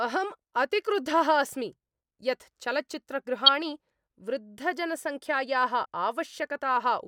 अहम् अतिक्रुद्धः अस्मि यत् चलच्चित्रगृहाणि वृद्धजनसङ्ख्यायाः आवश्यकताः